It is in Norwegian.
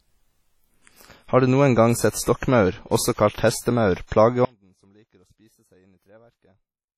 Har du noen gang sett stokkmaur, også kalt hestemaur, plageånden